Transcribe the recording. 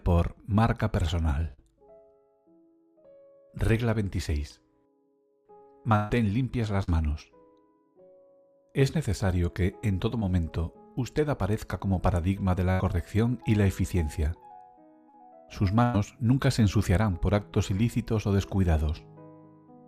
por marca personal. Regla 26. Mantén limpias las manos. Es necesario que, en todo momento, usted aparezca como paradigma de la corrección y la eficiencia. Sus manos nunca se ensuciarán por actos ilícitos o descuidados.